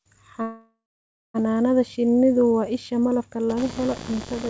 Xannaanada shinnidu waa isha malabka laga helo cuntada iyo daawada.